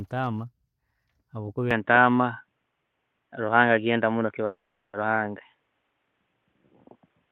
ntaama, habwokuba entaama ruhanga agyenda muno, kiba kyaruhanga.